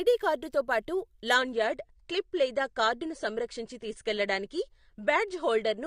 ID కార్డుతో పాటు, lanyard, clip లేదా కార్డును సంరక్షించి తీసుకెళ్లడానికి బ్యాడ్జ్ హోల్డర్ను